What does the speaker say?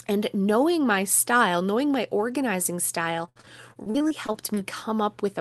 And knowing my style, knowing my organizing style, really helped me come up with a